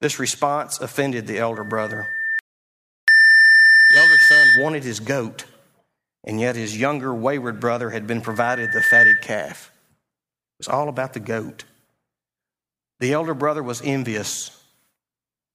This response offended the elder brother. The elder son wanted his goat, and yet his younger, wayward brother had been provided the fatted calf. It was all about the goat. The elder brother was envious,